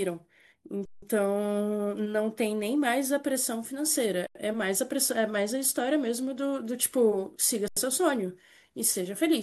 Então, não tem nem mais a pressão financeira. É mais a pressão, é mais a história mesmo do, do tipo, siga seu sonho e seja feliz.